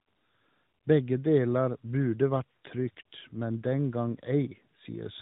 Begge deler burde vært trygt, men den gang ei , sier